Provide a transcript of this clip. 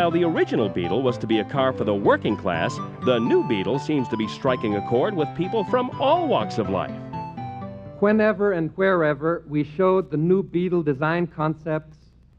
the original Beetle was to be a car for the working class, the new Beetle seems to be striking a chord with people from all walks of life. Whenever and wherever we showed the new Beetle design concepts,